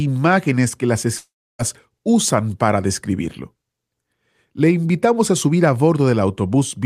imágenes que las escrituras usan para describirlo. Le invitamos a subir a bordo del autobús